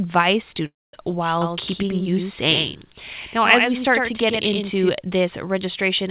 advise students while keeping you sane. Now, as we start to get into this registration